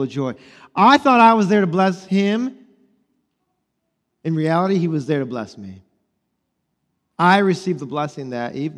of joy. I thought I was there to bless him. In reality, he was there to bless me. I received the blessing that evening.